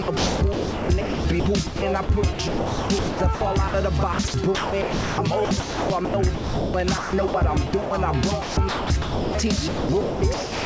up a But when niggas be hooping. I put jewels in ears that fall out of the box. Booming. I'm old school. I'm no fool and I know what I'm doing. I broke so many students teaching the Rubik's. And